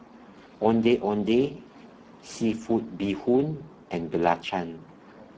Ondeh Ondeh Seafood Bee Hoon and Belacan